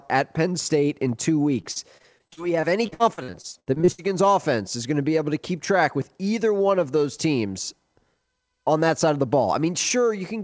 at Penn State in two weeks. Do we have any confidence that Michigan's offense is going to be able to keep track with either one of those teams on that side of the ball? I mean, sure, you can